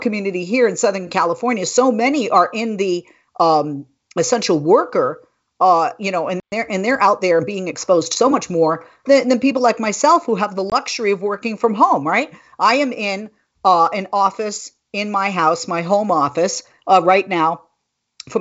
community here in Southern California, so many are in the um, essential worker uh, you know, and they're and they're out there mm. being exposed so much more than, than people like myself who have the luxury of working from home. Right? I am in uh, an office in my house, my home office, uh, right now for